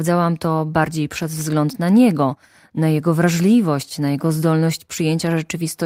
Sprawdzałam to bardziej przez wzgląd na niego, na jego wrażliwość, na jego zdolność przyjęcia rzeczywistości